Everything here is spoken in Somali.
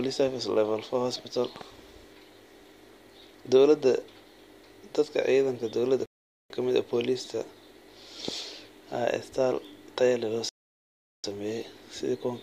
Police service level four hospital dowlada dadka cidhankadowlada kamid ah police taa aa isbital tayaleh losameye sidhii